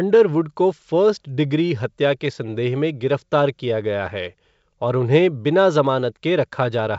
Underwood को first degree हत्या के संदेह में गिरफ्तार किया गया है और उन्हें बिना जमानत के रखा जा